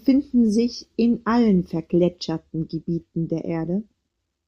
finden sich in allen vergletscherten Gebieten der Erde.